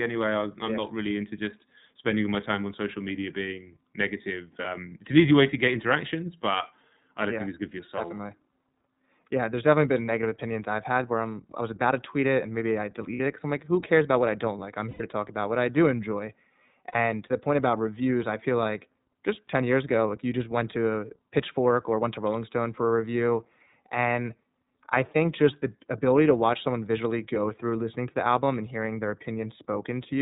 anyway. I, am yeah. not really into just spending all my time on social media being negative. Um, it's an easy way to get interactions, but I don't yeah, think it's good for your soul. Definitely. Yeah, there's definitely been negative opinions I've had where I'm I was about to tweet it and maybe I deleted it because I'm like, who cares about what I don't like? I'm to talk about what I do enjoy. And to the point about reviews, I feel like just 10 years ago, like you just went to Pitchfork or went to Rolling Stone for a review and I think just the ability to watch someone visually go through listening to the album and hearing their opinion spoken to